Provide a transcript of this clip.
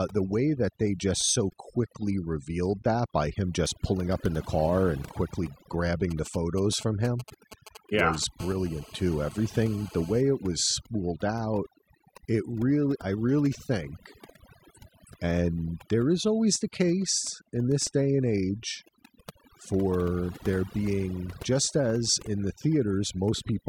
the way that they just so quickly revealed that by him just pulling up in the car and quickly grabbing the photos from him yeah. was brilliant too. Everything, the way it was spooled out, it really I really think and there is always the case in this day and age for there being just as in the theaters most people